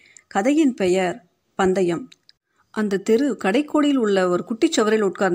கதையின் பெயர் பந்தயம் அந்த தெரு கடைக்கோடியில் உள்ள ஒரு குட்டிச்சுவரில் உட்கார்ந்து